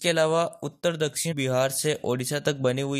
अलावा उत्तर दक्षिण बिहार से ओडिशा तक बनी हुई